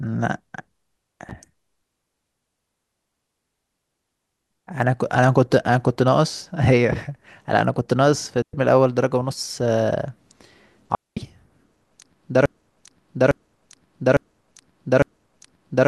لا انا ك... انا كنت انا كنت ناقص ايوه لا انا كنت ناقص في الترم الاول درجه ونص آه، عربي درجه عربي